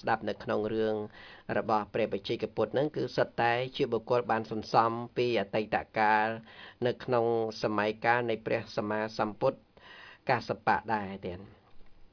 ស្ដាប់នៅក្នុងរឿងរបស់ព្រះបជាកពុទ្ធហ្នឹងគឺសិតតែ ជាបុគ្គលបានសន្សំពីអតីតកាលនៅក្នុងសម័យកាលនៃព្រះសម្មាសម្ពុទ្ធកាសបៈដែរទៀត